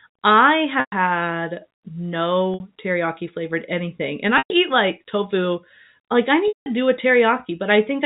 I have had no teriyaki flavored anything, and I eat like tofu. Like I need to do a teriyaki, but I think